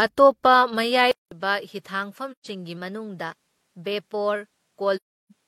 ꯑꯇꯣꯞꯄ ꯃꯌꯥꯏ ꯑꯣꯏꯕ ꯍꯤꯊꯥꯡꯐꯝꯁꯤꯡꯒꯤ ꯃꯅꯨꯡꯗ ꯕꯦꯄꯣꯔ, ꯀꯣꯜꯂꯝ